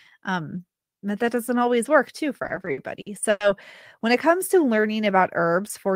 um but that doesn't always work too for everybody. So, when it comes to learning about herbs for